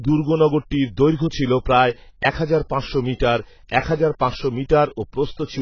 দুর্গনগরটির দৈর্ঘ্য ছিল প্রায় এক হাজার পাঁচশো মিটার, এক হাজার পাঁচশো মিটার ও প্রস্থ ছিল